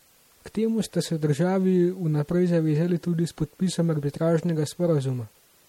K temu sta se državi vnaprej zavezali tudi s podpisom arbitražnega sporazuma.